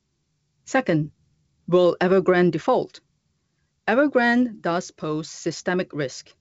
Second, will Evergrande default? Evergrande does pose systemic risk,